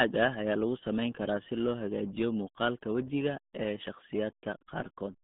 caag ah ayaa lagu samayn karaa si loo hagaajiyo muuqaalka wejiga ee shakhsiyaadka qaarkood.